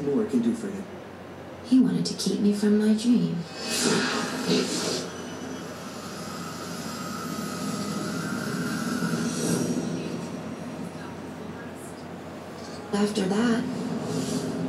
more I can do for you. He wanted to keep me from my dream. after that,